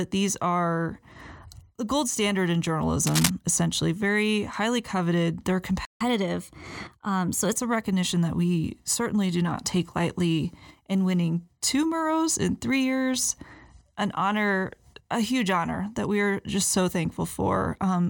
that these are the gold standard in journalism, essentially, very highly coveted. They're competitive. Um, so it's a recognition that we certainly do not take lightly in winning two Murrows in three years, an honor, a huge honor that we are just so thankful for. Um,